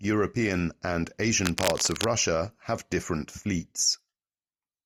European and Asian parts of Russia have different fleets.